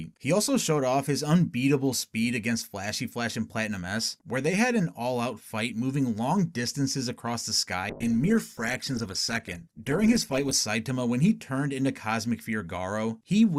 He also showed off his unbeatable speed against Flashy Flash and Platinum S, where they had an all-out fight moving long distances across the sky in mere fractions of a second. During his fight with Saitama, when he turned into Cosmic Fear Garo, he